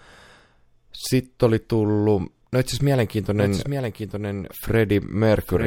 sitten oli tullut, no itse asiassa mielenkiintoinen Freddie